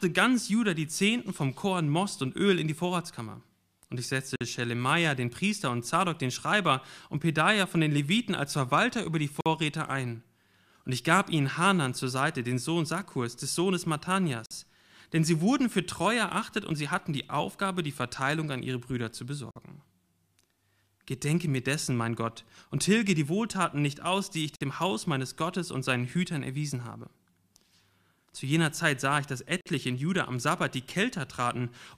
ganz Juda die Zehnten vom Korn, Most und Öl in die Vorratskammer. Und ich setzte Schelemaiah, den Priester, und Zadok, den Schreiber, und Pedaia von den Leviten als Verwalter über die Vorräte ein. Und ich gab ihnen Hanan zur Seite, den Sohn Sakurs, des Sohnes Matanias. Denn sie wurden für treu erachtet und sie hatten die Aufgabe, die Verteilung an ihre Brüder zu besorgen. Gedenke mir dessen, mein Gott, und tilge die Wohltaten nicht aus, die ich dem Haus meines Gottes und seinen Hütern erwiesen habe. Zu jener Zeit sah ich, dass etliche in Juda am Sabbat die Kelter traten